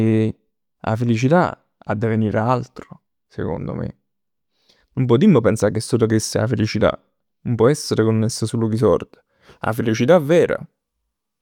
'a felicità adda venì da altro secondo me. Nun putimm pensà che sul chest è 'a felicità. Nun pò essere connessa sul cu 'e sord. 'A felicità vera